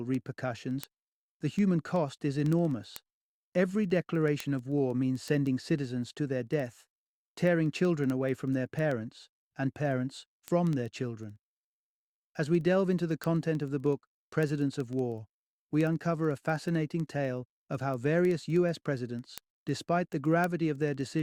repercussions. The human cost is enormous. Every declaration of war means sending citizens to their death, tearing children away from their parents, and parents from their children. As we delve into the content of the book, Presidents of War, we uncover a fascinating tale of how various U.S. presidents despite the gravity of their